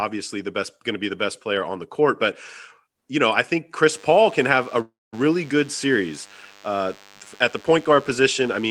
obviously the best, going to be the best player on the court. But you know, I think Chris Paul can have a really good series. Uh, at the point guard position, I mean, he's going to be going